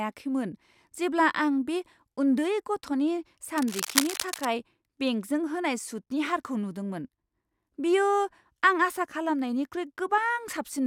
हायाखैमोन जेब्ला आं बे उन्दै गथ'नि सानरिखिनि थाखाय बेंकजों होनाय सुदनि हारखौ नुदोंमोन। बेयो आं आसा खालामनायनिख्रुइ गोबां साबसिनमोन।